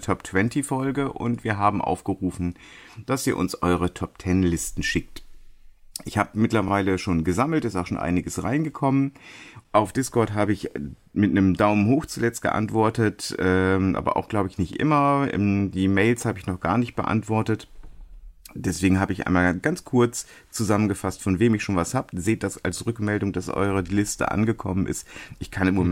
Top 20 Folge und wir haben aufgerufen, dass ihr uns eure Top 10 Listen schickt. Ich habe mittlerweile schon gesammelt, ist auch schon einiges reingekommen. Auf Discord habe ich mit einem Daumen hoch zuletzt geantwortet, ähm, aber auch glaube ich nicht immer. Ähm, die Mails habe ich noch gar nicht beantwortet. Deswegen habe ich einmal ganz kurz zusammengefasst, von wem ich schon was habe. Seht das als Rückmeldung, dass eure Liste angekommen ist. Ich kann im mhm. Moment